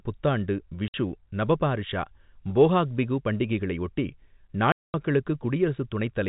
புத்தாண்டு, விஷு, நப பார்ஷா, போஹாக் பிஹு பண்டிகைகளையொட்டி நாட்டு மக்களுக்குக் குடியரசு துணைத்தலைவர்